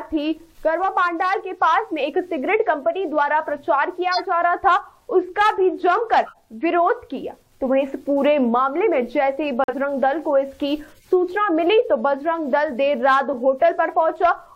ही गरबा पांडाल के पास में एक सिगरेट कंपनी द्वारा प्रचार किया जा रहा था उसका भी जमकर विरोध किया तो वहीं इस पूरे मामले में जैसे ही बजरंग दल को इसकी सूचना मिली तो बजरंग दल देर रात होटल पर पहुंचा